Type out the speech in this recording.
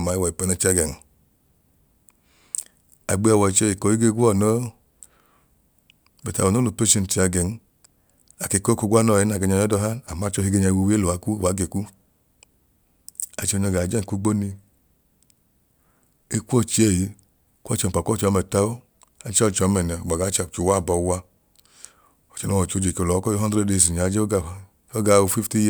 iwọipẹnẹnchẹ gẹn. Agbey'ọwọicho eko ige guwọ non but awọ no l'upatient a gẹn akeko oku gwanọọ ẹẹ na ke nyọ y'ọdọha amaachohi ege nyọ w'uwi eluwa kwu uwa gekwu, achohi nyọ gaa join k'ogboni ekwocheyi kw'ọchọmpa kwọọmẹta chẹẹ ọchẹ ọmẹnẹ chẹ ọgba ga chuwa abohiwa ọchẹ n'ọwọicho j'eko lọọ koo yu hundred years ajeya ogau 50